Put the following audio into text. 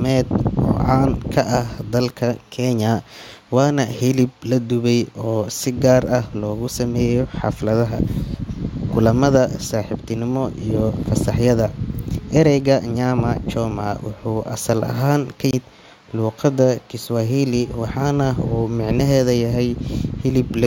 caan ka ah dalka Kenya, waana hilib la dubay oo si gaar ah loogu sameeyo xafladaha, kulamada saaxiibtinimo iyo fasaxyada. Ereyga nyama choma wuxuu asal ahaan ka yimid luqadda Kiswahili, waxaana uu micnaheedu yahay "hilib la